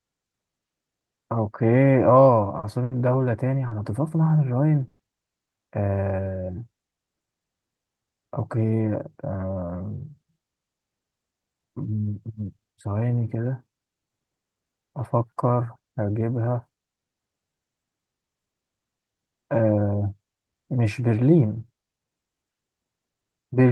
اوكي اه عاصمة دولة تاني هنضيفها في نهر الراين آه. اوكي آه. م- م- ثواني كده افكر هجيبها آه. مش برلين